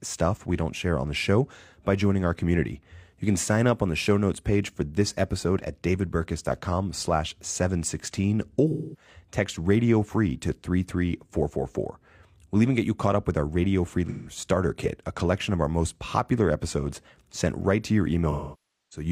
stuff we don't share on the show by joining our community. You can sign up on the show notes page for this episode at davidburkus.com slash 716 or text radio free to 33444. We'll even get you caught up with our Radio Free Starter Kit, a collection of our most popular episodes sent right to your email you